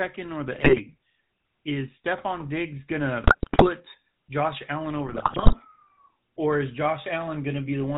chicken or the egg? Is Stefon Diggs going to put Josh Allen over the hump or is Josh Allen going to be the one